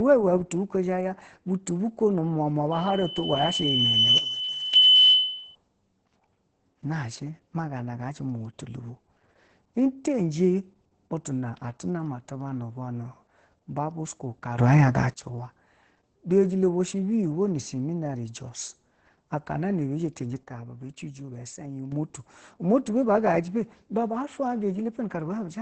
biko zha nu mwan mwa aba harato wo zha shi a ya iyi na uwewe yaye-o na zhi ganangajim iwe tulubo, iteje butu na ga nane nu bwa nu bible school karu a hien ga jiwa biyejilo ubwa shi biyibo nu semina ri jos aka nana be cenje ta ba, bwa se iya moti, omoti be ba yaji epe ba shuyanu biyilo bwa epe nu karu